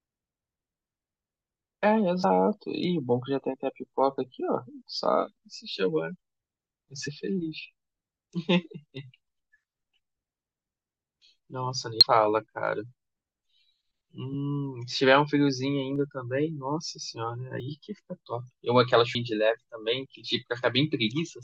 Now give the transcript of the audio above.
É, exato. E bom que já tem até a pipoca aqui, ó. Só assistir agora e ser feliz. Nossa, nem fala, cara. Hum, se tiver um friozinho ainda também, nossa senhora, aí que fica top. Eu aquela chuvinha de leve também, que tipo, fica ficar bem preguiça,